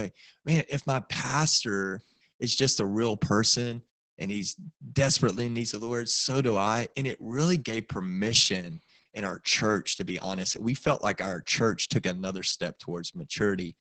way. Man, if my pastor is just a real person and he's desperately needs the Lord, so do I. And it really gave permission in our church, to be honest. We felt like our church took another step towards maturity